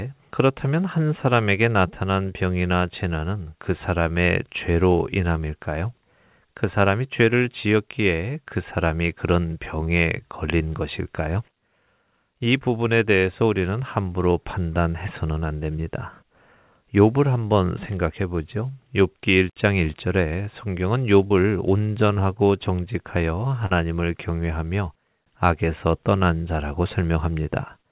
그렇다면 한 사람에게 나타난 병이나 재난은 그 사람의 죄로 인함일까요? 그 사람이 죄를 지었기에 그 사람이 그런 병에 걸린 것일까요? 이 부분에 대해서 우리는 함부로 판단해서는 안 됩니다. 욥을 한번 생각해 보죠. 욥기 1장 1절에 성경은 욥을 온전하고 정직하여 하나님을 경외하며 악에서 떠난 자라고 설명합니다.